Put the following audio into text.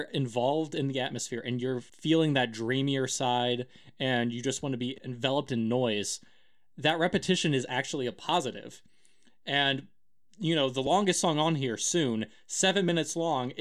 involved in the atmosphere and you're feeling that dreamier side and you just want to be enveloped in noise, that repetition is actually a positive. And you know, the longest song on here soon, seven minutes long,